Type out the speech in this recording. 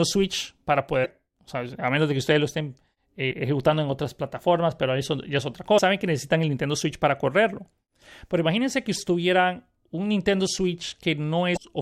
Switch para poderlo correr a menos de que ustedes lo estén eh, ejecutando en otras plataformas, pero eso ya es otra cosa. saben que necesitan el Nintendo Switch para correrlo. Pero imagínense que tuvieran un Nintendo Switch que no es